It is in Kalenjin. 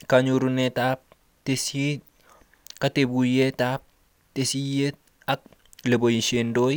kanyorunetab tesisyit, katuyetab tesisyit ak leboishendoi